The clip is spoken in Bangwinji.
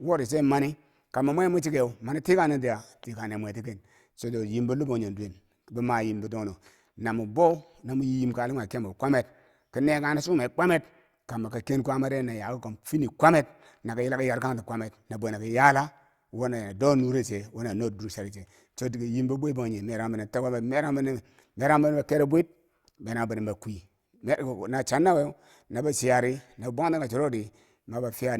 wori che mani kambo mwe mwichikeu manitikan nentiya tikannan mwetiken chocho yimbo labangjong duwen bo mayimbo dong dong namo bou na moyiyim kalem kanghe kem mwebo kwamet ko nakang nachunghume kwamet kambo ka ken kwaama ri na ya kikom fini kwamet naka yila ka yar kanti kwamet na bwe naki yala wo na ya do nure che wo na nod duur chari chedti cho dike yimbo bwe Bangjinghe merang bineneu tukabeu meranbinen, merangbinen bo kero bwid merangbinenbo kwii wona channawe no ba chayari na bwangten ka churo di mabo fiya